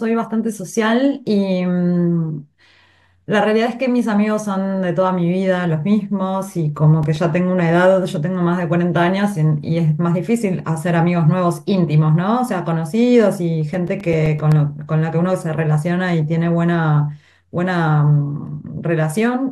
soy bastante social y, mm, La realidad es que mis amigos son de toda mi vida los mismos y como que ya tengo una edad, yo tengo más de 40 años y, y es más difícil hacer amigos nuevos íntimos, ¿no? O sea, conocidos y gente que, con, lo- con la que uno se relaciona y tiene buena, buena mm, relación,